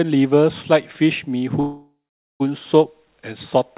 liver sliced fish bee hoon soup and salted